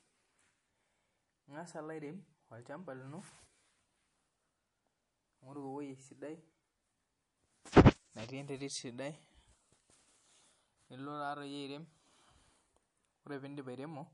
ing'asa alo airem olchamba lino, ning'oru ewoi sidai natii enterit sidai, nilo tatoi airem. Ore pidip airemo,